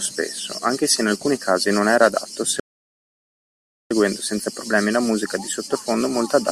spesso, anche se in alcuni casi non era adatto, seguendo senza problemi la musica di sottofondo molto